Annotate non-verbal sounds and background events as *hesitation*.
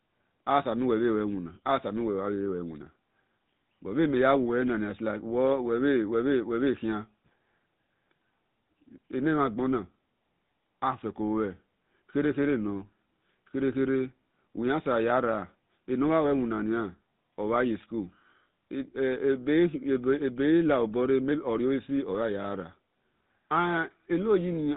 a asabor mien uwe lue iwina asobor mien uwe mhan lue iwina, bheni mhe yaguwe nia is like whebhe khian, ene mhan gbonia afekolue kerei-kere no uwi yagara *hesitation* enemhan laewinia ni emhanyi school osisi oleyanyan ghara and, oni yini,